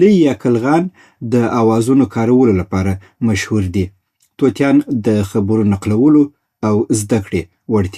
یا کلغان د اوزارونو کارولو لپاره مشهوره